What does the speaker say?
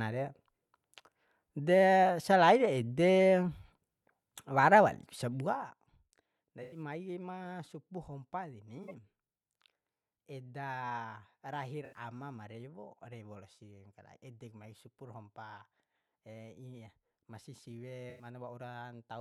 re selain ede wara walik sabua nadi mai kai ma supu hompa deni eda rahir ama ma rewo rwo lo siwe makalai edek mai supur hompa ma sisiwe man waura ntau